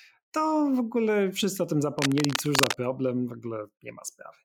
to w ogóle wszyscy o tym zapomnieli, cóż za problem, w ogóle nie ma sprawy.